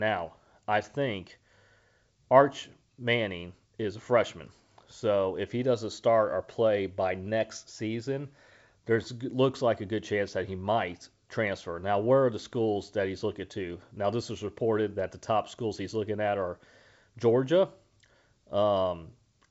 Now, I think Arch Manning is a freshman. So if he doesn't start or play by next season, there's looks like a good chance that he might transfer. Now, where are the schools that he's looking to? Now, this was reported that the top schools he's looking at are Georgia, um,